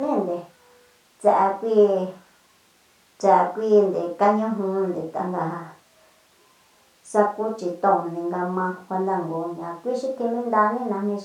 tse kui- tse'e kuinde kañujunde ngat'a ja sakuchi tóonde nga ma fanangojande ja kui xi tjimindani najmí